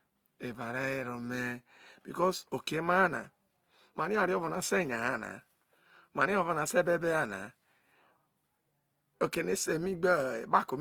eva re were ome becaise oke ameaha na marie oware ovo no ase eya ha na marie oware ovo no a se ebede ha na, okera ese, mi gbe ekpako